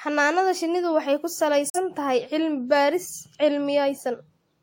Xannaanada shinnidu waxay ku salaysan tahay cilmi-baadhis cilmiyaysan.